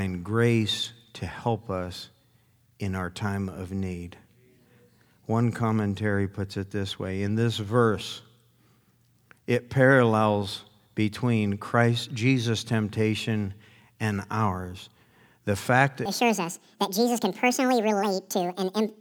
grace to help us in our time of need. One commentary puts it this way in this verse, it parallels between Christ Jesus' temptation and ours. The fact assures us that Jesus can personally relate to and em-